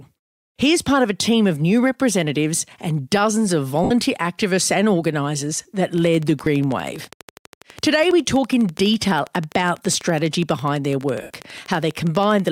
He is part of a team of new representatives and dozens of volunteer activists and organisers that led the Green Wave. Today, we talk in detail about the strategy behind their work, how they combined the